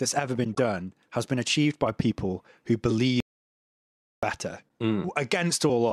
that's ever been done has been achieved by people who believe better mm. against all